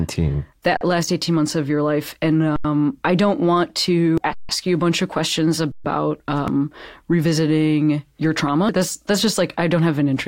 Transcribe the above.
17. That last 18 months of your life. And um, I don't want to ask you a bunch of questions about um, revisiting your trauma. That's that's just like, I don't have an interest